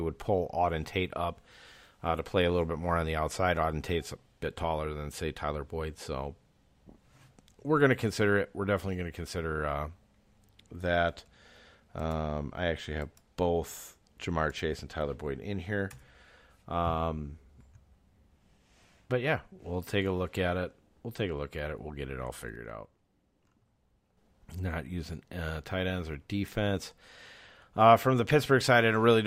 would pull Auden Tate up uh, to play a little bit more on the outside. Auden Tate's a bit taller than say Tyler Boyd, so we're going to consider it. We're definitely going to consider uh, that um, I actually have both Ja'Marr Chase and Tyler Boyd in here. Um, but yeah, we'll take a look at it. We'll take a look at it. We'll get it all figured out. Not using uh, tight ends or defense. Uh, from the Pittsburgh side, I really